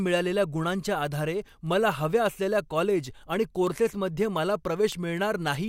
मिळालेल्या गुणांच्या आधारे मला हव्या असलेल्या कॉलेज आणि कोर्सेसमध्ये मला प्रवेश मिळणार नाहीये.